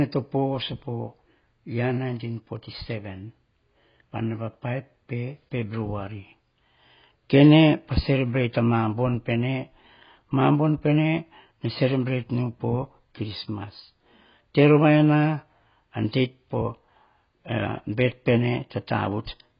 to po voso po year nineteen forty seven, pa namba five february. Kene pa serebrate a ma bon pene. Nene serebrate nu po krismas deit po bet pene tsa tavut,